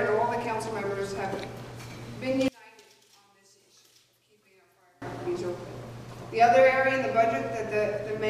and all the council members have been united on this issue of keeping our fire companies open. The other area in the budget that the, the